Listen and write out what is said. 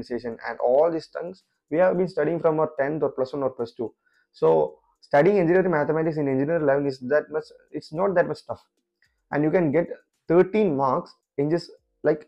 differentiation and all these things we have been studying from our 10th or plus 1 or plus 2. So studying engineering mathematics in engineering level is that much, it's not that much tough and you can get 13 marks in just like